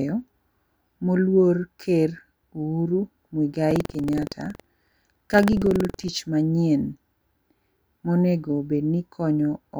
moluor ker Uhuru Mwegai Kenyatta ka gigolo tich manyien monego bed ni konyo